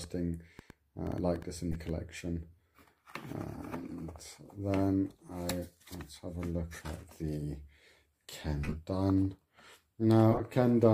interesting uh, like this in the collection. And then I let's have a look at the Ken Done. Now, Ken